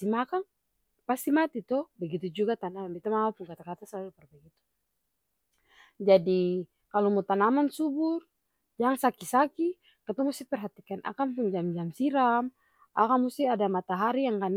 makang pasti mati to begitujuga tanaman beta mama pung kata-kata slalu par beta. Jadi kalu mo tanaman subur, jang saki-saki, katong musti perhatikan akang pung jam-jam siram akang musti ada matahari yang